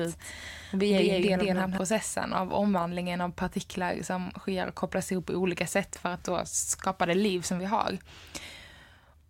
slut. Och vi är ju en del av den här processen av omvandlingen av partiklar som sker och kopplas ihop på olika sätt för att då skapa det liv som vi har.